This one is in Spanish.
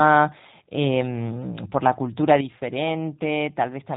em, por la cultura diferente, tal vez